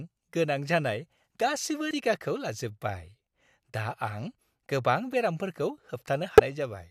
गोनां जानाय गासिबो टिकाखौ लाजोबबाय। दा आं गोबां बेरामफोरखौ होबथानो हानाय जाबाय।